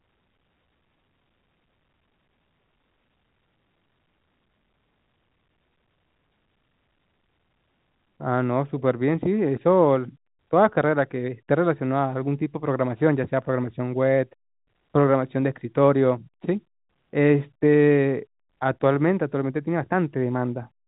Ah, no, súper bien, sí, eso, toda carrera que esté relacionada a algún tipo de programación, ya sea programación web, programación de escritorio, ¿sí? Este, actualmente, actualmente tiene bastante demanda